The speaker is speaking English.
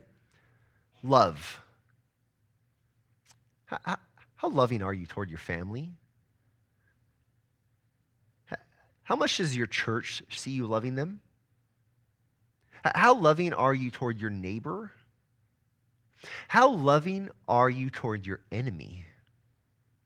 Love. How, how, how loving are you toward your family, How much does your church see you loving them? How loving are you toward your neighbor? How loving are you toward your enemy?